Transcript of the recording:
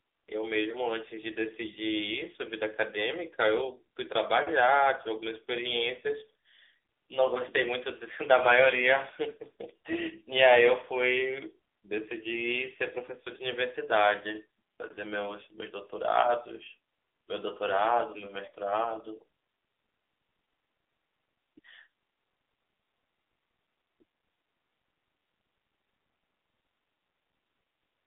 eu mesmo, antes de decidir isso, vida acadêmica, eu fui trabalhar, tive algumas experiências. Não gostei muito de- da maioria. E aí eu fui... Decidi ser professor de universidade. Fazer meus, meus doutorados. Meu doutorado, meu mestrado.